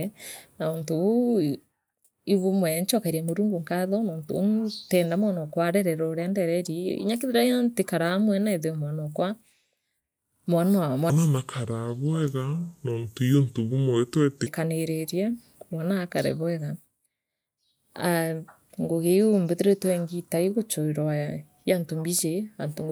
noontu buu i bumwe nchokagiria Murungu nkatho nontu unii ntienda mwanokwe areerirwa uria ndereri nya keethiwa ntikaraa amwe naa mwanokwa mwana mwanaa nakaraa bwega nontu ii untu bumwe twetikaniiririe mwanaakane bwega aa ngugiu mbithiritwe ngiita ii guchwirwa ni antu mbiji antu